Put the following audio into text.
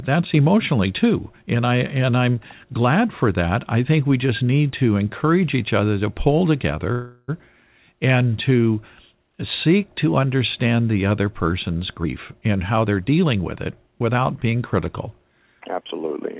that's emotionally too and i and i'm glad for that i think we just need to encourage each other to pull together and to seek to understand the other person's grief and how they're dealing with it without being critical. Absolutely.